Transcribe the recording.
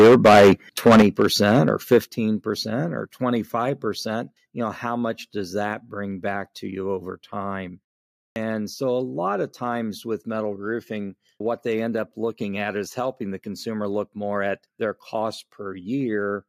by 20% or 15% or 25%, you know, how much does that bring back to you over time? And so, a lot of times with metal roofing, what they end up looking at is helping the consumer look more at their cost per year